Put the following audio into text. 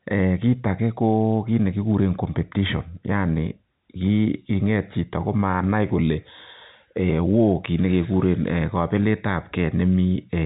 chetai taman